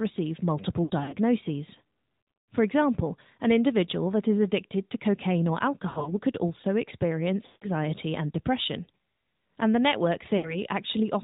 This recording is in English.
receive multiple diagnoses. For example, an individual that is addicted to cocaine or alcohol could also experience anxiety and depression. And the network theory actually